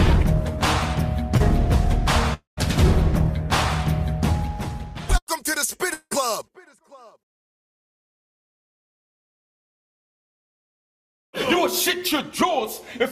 Club. You'll shit your drawers if